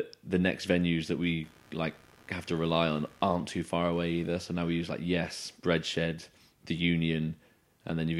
the next venues that we like have to rely on aren't too far away either. So now we use like Yes, Breadshed, the Union, and then you've